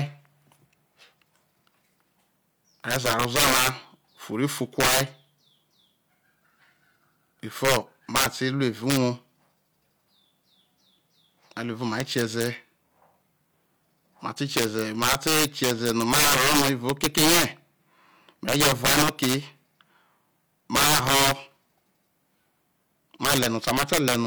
a reza aroza na ofou re fo kua before mate te ruo evao uwou ma ruo evao uwor na re kieze mate keze no mate kieze noma te rowo no evao okioke ie me reje uval no oke ma ho ma leni too mute le no